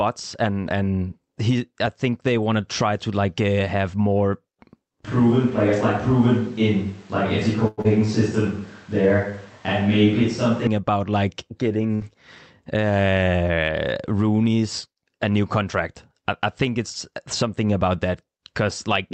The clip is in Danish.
spots, and and he I think they want to try to like uh, have more proven players, like proven in like FC Copenhagen system there, and maybe it's something about like getting uh, Rooney's a new contract. I, I think it's something about that because like